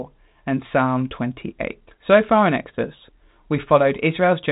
and Psalm 28. So far in Exodus, we followed Israel's